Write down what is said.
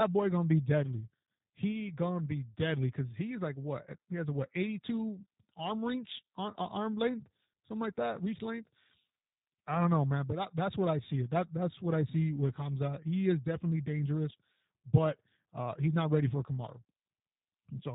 that boy gonna be deadly. He gonna be deadly because he's like what he has a what eighty two arm reach arm, arm length something like that reach length. I don't know, man, but that, that's what I see. That that's what I see with Hamza. He is definitely dangerous, but uh, he's not ready for Kamaru.